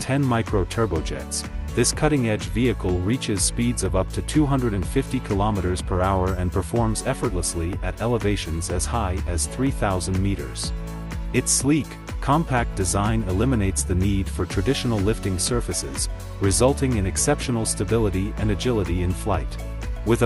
10 micro turbojets, this cutting-edge vehicle reaches speeds of up to 250 km per hour and performs effortlessly at elevations as high as 3,000 meters. It's sleek, Compact design eliminates the need for traditional lifting surfaces, resulting in exceptional stability and agility in flight. With a